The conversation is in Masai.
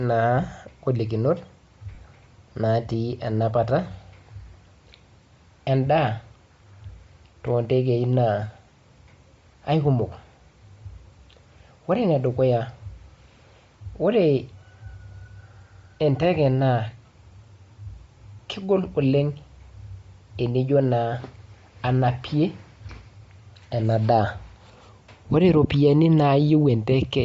naa ingolikinot naatii enapata endaa too ntekei naa aikumok. Ore ene dukuya, ore enteke naa kegol oleng enijo naa anapie enadaa. Ore iropiyiani naayieu enteke